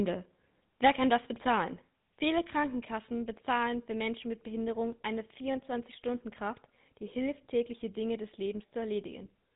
Wer kann das bezahlen? Viele Krankenkassen bezahlen für Menschen mit Behinderung eine 24-Stunden-Kraft, die hilft, tägliche Dinge des Lebens zu erledigen